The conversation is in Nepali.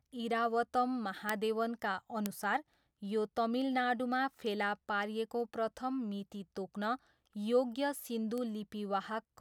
इरावतम महादेवनका अनुसार, यो तमिलनाडुमा फेला पारिएको प्रथम मिति तोक्न योग्य सिन्धु लिपिवाहक